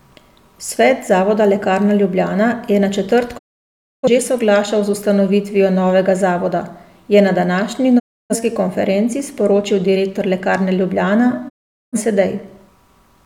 Svet zavoda Lekarna Ljubljana je na četrtkovi že soglašal z ustanovitvijo novega zavoda, je na današnji novinarski konferenci sporočil direktor Lekarne Ljubljana Sedej.